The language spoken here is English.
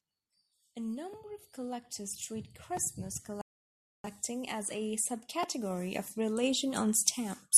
A number of collectors treat Christmas collecting as a subcategory of religion on stamps.